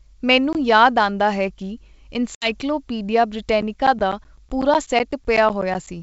ਮੈਨੂੰ ਯਾਦ ਆਂਦਾ ਹੈ ਕੀ ਐਨਸਾਈਕੋਲਵੋਪੀਡੀਆ ਬ੍ਰਿਟੈਨਿਕਾ ਦਾ ਪੂਰਾ ਸੈਟ ਪਿਆ ਹੋਇਆ ਸੀ.